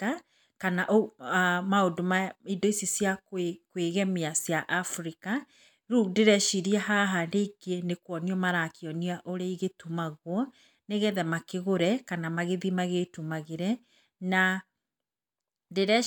kana indo ici cia kwĩgemia cia Abirika. Rĩu ngwĩciria haha rĩngĩ nĩkuonio marakĩonio ũrĩa cigĩtumagwo, nĩgetha makĩgũre kana magĩthiĩ magĩtumagĩre. Na